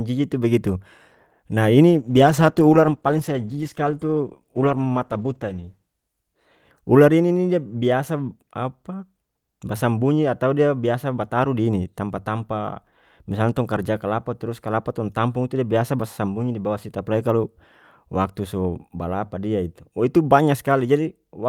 jijik tu begitu nah ini biasa tu ular paling saya jijik skali tu ular mata buta ini ular ini ni dia biasa apa basambunyi atau dia biasa bataruh di ini tampa tampa misalnya torang karja kalapa trus kalapa tong tampung itu dia biasa basambunyi dibawa situ apalagi kalu waktu so balah pa dia itu we itu banya skali jadi waktu